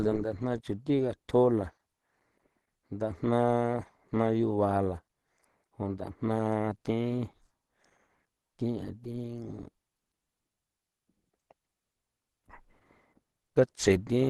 la ndajna chuthi ngathjo la ndajna jnayu ba la o ndajna thi thi a thi katse thi